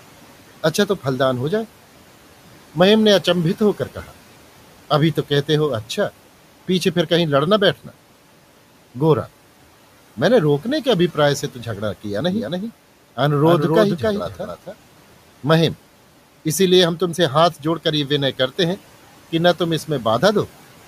अच्छा तो फलदान हो जाए महिम ने अचंभित होकर कहा अभी तो कहते हो अच्छा पीछे फिर कहीं लड़ना बैठना गोरा मैंने रोकने के अभिप्राय से तो झगड़ा किया नहीं अनुरोध का ही झगड़ा था महिम इसीलिए हम तुमसे हाथ जोड़कर ये विनय करते हैं कि न तुम इसमें बाधा दो